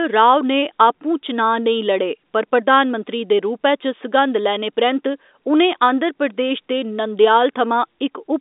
राव ने आपूं चुनांऽ नेईं लड़े, पर प्रधानमंत्री दे रूपै च सघंद लैने परैंत्त उ'नें आंध्र प्रदेश दे नंदयाल थमां इक